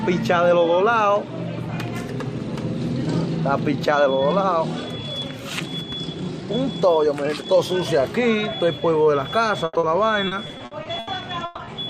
pichada de los dos lados. Está pichada de los dos lados. Un tollo, me todo sucio aquí, todo el polvo de la casa, toda la vaina.